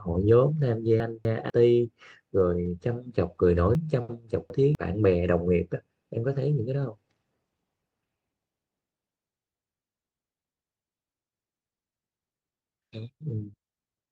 hội nhóm tham gia anti rồi châm chọc người nổi tiếng châm chọc bạn bè đồng nghiệp á em có thấy những cái đó không ừ.